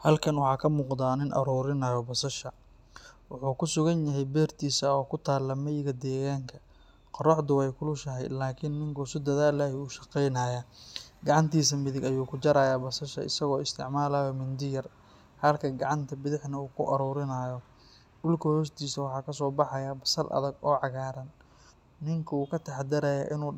Halkan waxaa ka muuqda nin aruurinayo basasha. Wuxuu ku sugan yahay beertiisa oo ku taalla miyiga deegaanka. Qorraxdu way kulushahay, laakin ninku si dadaal leh ayuu u shaqeynayaa. Gacantiisa midig ayuu ku jarayaa basasha isagoo isticmaalaya mindi yaryar, halka gacanta bidixna uu ku uruurinayo. Dhulka hoostiisa waxaa ka soo baxaya basal adag oo cagaaran. Ninku wuu ka taxadarayaa inuu